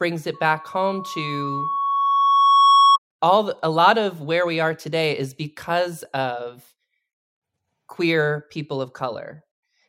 brings it back home to all the, a lot of where we are today is because of queer people of color